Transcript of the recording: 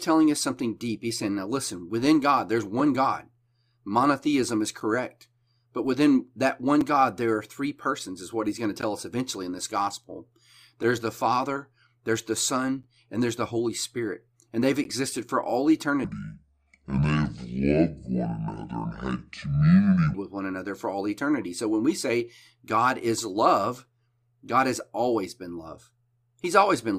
telling us something deep. He's saying, now listen, within God, there's one God. Monotheism is correct. But within that one God, there are three persons, is what he's going to tell us eventually in this gospel. There's the Father, there's the Son, and there's the Holy Spirit. And they've existed for all eternity, and they've loved one another and had community with one another for all eternity. So when we say God is love, God has always been love. He's always been